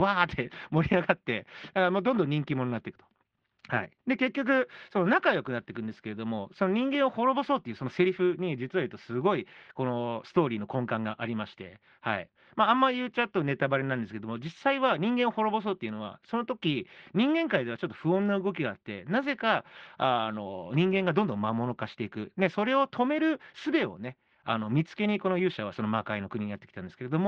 わーって盛り上がってだからもうどんどん人気者になっていくと。はい、で結局その仲良くなっていくんですけれどもその人間を滅ぼそうっていうそのセリフに実は言うとすごいこのストーリーの根幹がありまして、はいまあ、あんま言っちゃうとネタバレなんですけども実際は人間を滅ぼそうっていうのはその時人間界ではちょっと不穏な動きがあってなぜかあの人間がどんどん魔物化していく、ね、それを止める術をねあの見つけにこの勇者はその魔界の国にやってきたんですけれど